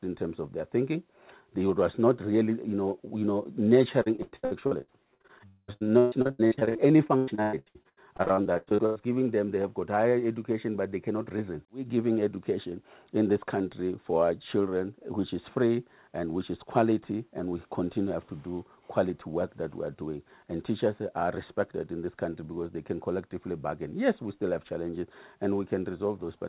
in terms of their thinking. It was not really, you know, you know, nurturing intellectualism. was not, not nurturing any functionality around that. So it was giving them, they have got higher education, but they cannot reason. We're giving education in this country for our children, which is free and which is quality, and we continue have to do quality work that we are doing. And teachers are respected in this country because they can collectively bargain. Yes, we still have challenges, and we can resolve those